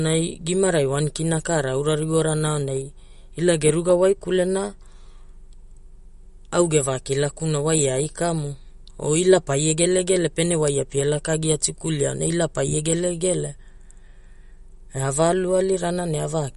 aonai gimarai K1 ka ra a ura rigo rana aonai, ila ge ruga waikulena au ge vaakila kuna waia ai kamu o ila paie gelegele, pene waia pie lakagia tikuli aonai ila paie gelegele. Ne a va alu ali rana a